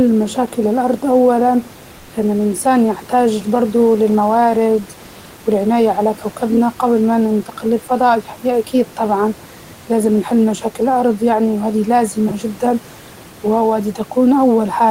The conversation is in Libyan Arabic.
المشاكل الأرض أولاً لأن الإنسان محتاج برضه للموارد والعناية على كوكبنا قبل ما ننتقل للفضاء، يعني أكيد طبعاً لازم نحل مشاكل الأرض يعني وهادي لازمة جداً وهادي تكون أول